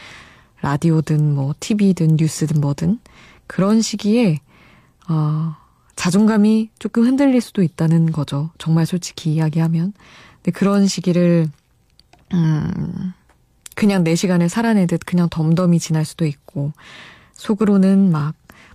라디오든 뭐 TV든 뉴스든 뭐든 그런 시기에 어, 자존감이 조금 흔들릴 수도 있다는 거죠. 정말 솔직히 이야기하면 근데 그런 시기를 음, 그냥 내 시간을 살아내듯 그냥 덤덤히 지날 수도 있고 속으로는 막